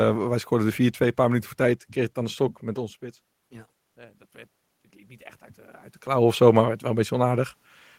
wij scoorden de 4-2, een paar minuten voor tijd, kreeg het dan een stok met onze spits. Ja. dat werd, het liep niet echt uit de, uit de klauwen of zo, maar het was wel een beetje onaardig.